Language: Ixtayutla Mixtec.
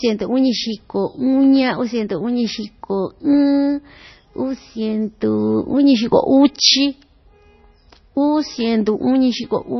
siendu uñixiko uña, uu siendu uñixiko ɨɨn, uu siendu uñixiko uchi, uu siendu uñixiko